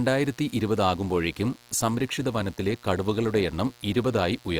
രണ്ടായിരത്തി ഇരുപത് ആകുമ്പോഴേക്കും സംരക്ഷിതവനത്തിലെ കടുവകളുടെ എണ്ണം ഇരുപത് ആയി